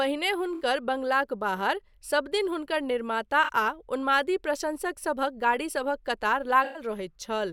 पहिने हुनकर बंगलाक बाहर सबदिन हुनकर निर्माता आ उन्मादी प्रशंसकसभक गाड़ीसभक कतार लागल रहैत छल।